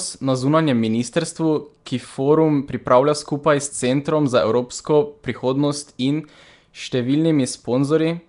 na zunanjem ministrstvu, ki forum pripravlja skupaj s Centrom za evropsko prihodnost in številnimi sponzorji,